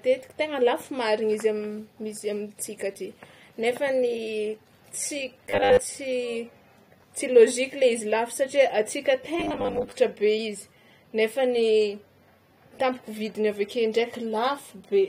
matetika tegna lafo marigna izy am- izy amintsika aty, nefany tsy karaha tsy tsy lôjika le izy lafo satria antsika tegna mamokatra be izy nefany tampoko vidiny avy ake ndraiky lafo be